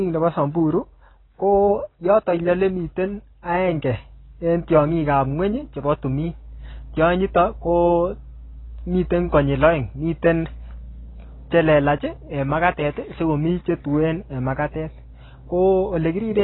nebo Samburu, ko yoton ile ole miten agenge en tiongikap ng'uny chebo timin. Tionyitok, ko miten konyil aeng. Miten che lelach, en makatet, sikomii che tuen en makatet. Ko ole kiriben